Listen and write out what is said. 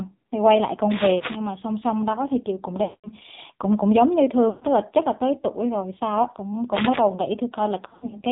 thì quay lại công việc nhưng mà song song đó thì Kiều cũng cũng cũng giống như Thương tức là chắc là tới tuổi rồi sao á cũng cũng bắt đầu nghĩ thử coi là có những cái